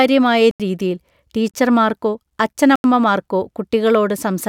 സ്വീകാര്യമായ രീതിയിൽ ടീച്ചർമാർക്കോ അച്ഛനമ്മമാർക്കോ കുട്ടികളോട്